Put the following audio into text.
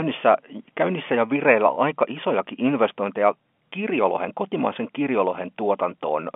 käynnissä, käynnissä ja vireillä aika isojakin investointeja kirjolohen, kotimaisen kirjolohen tuotantoon.